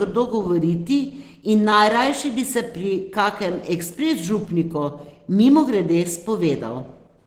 grdo govoriti in najrajši bi se pri kakem ekspres župniku mimogrede spovedal.